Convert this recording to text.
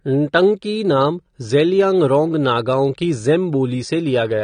न्टंकी नाम ज़ेलियांगरोंग नागाओं की ज़ेम बोली से लिया गया